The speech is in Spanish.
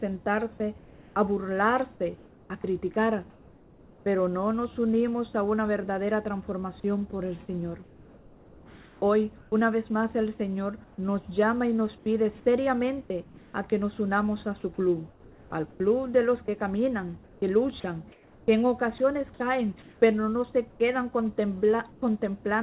sentarse a burlarse, a criticar, pero no nos unimos a una verdadera transformación por el Señor. Hoy, una vez más, el Señor nos llama y nos pide seriamente a que nos unamos a su club, al club de los que caminan, que luchan, que en ocasiones caen, pero no se quedan contemplando